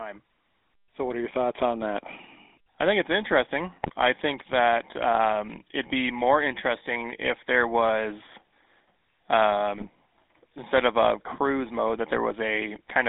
time. So, what are your thoughts on that? I think it's interesting. I think that um, it'd be more interesting if there was, um, instead of a cruise mode, that there was a kind